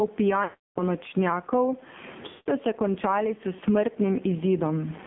pijanih ponočnjakov, so se končali s smrtnim izidom.